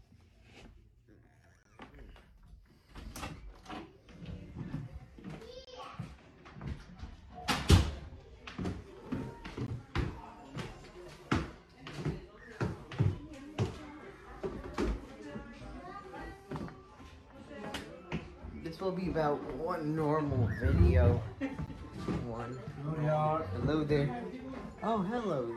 be about one normal video. One. Hello there. Oh, hello